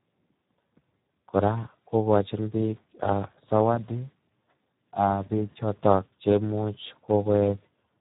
kora kokochin biik zawadi ab biik chotok cheimuchei kokoek